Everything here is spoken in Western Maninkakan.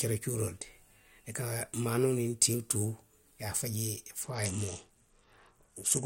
kere cuuroo le ti. I ka maanoo niŋ tiyoo tuu i ye a faji fo a ye moo. Sukuru